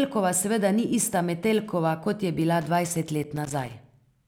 Metelkova seveda ni ista Metelkova, kot je bila dvajset let nazaj.